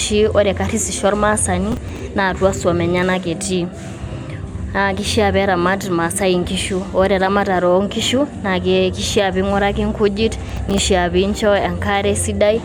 oshi ore karsisho ormaasani naa atua swam enyenak etii. naa kishaa pee eramat irmaasae nkishu. orematare oonkishu naa kishiaa pinguraki nkujit ,neishiaa pincho enkare sidai